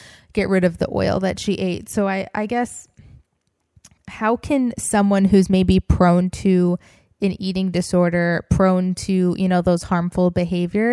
get rid of the oil that she ate. So I, I guess how can someone who's maybe prone to an eating disorder, prone to you know those harmful behaviors,